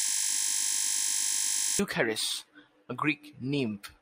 Eucharis, a Greek nymph.